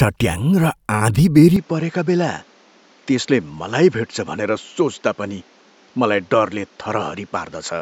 चट्याङ र आँधी बेह्री परेका बेला त्यसले मलाई भेट्छ भनेर सोच्दा पनि मलाई डरले थरहरी पार्दछ।